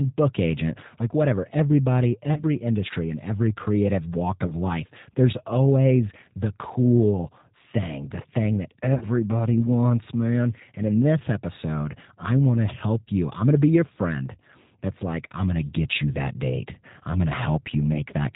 book agent, like whatever. Everybody, every industry, and every creative walk of life, there's always the cool thing, the thing that everybody wants, man. And in this episode, I want to help you. I'm going to be your friend that's like, I'm going to get you that date. I'm going to help you make that